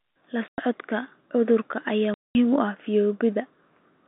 La socodka cudurrada ayaa muhiim u ah fayoobida.